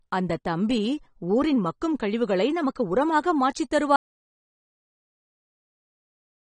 அந்தத் தம்பி ஊரின் மக்கும் கழிவுகளை நமக்கு உரமாக மாற்றித்தருவாராம்..